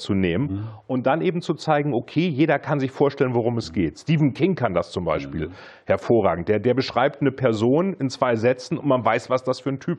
zu nehmen mhm. und dann eben zu zeigen, okay, jeder kann sich vorstellen, worum es geht. Stephen King kann das zum Beispiel mhm. hervorragend. Der, der beschreibt eine Person in zwei Sätzen und man weiß, was das für ein Typ